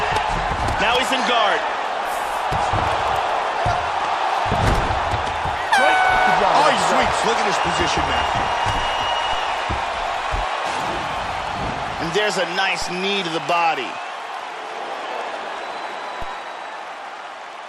Look at his position now. And there's a nice knee to the body.